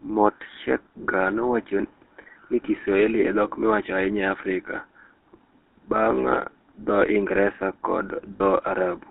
Motshekga nowacho ni Kiswahili e dhok miwacho ahinya e Afrika, bang ' dho - Ingresa kod dho - Arabu.